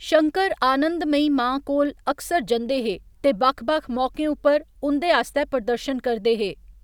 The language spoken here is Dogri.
शंकर आनंदमयी मां कोल अक्सर जंदे हे ते बक्ख बक्ख मौकें उप्पर उं'दे आस्तै प्रदर्शन करदे हे।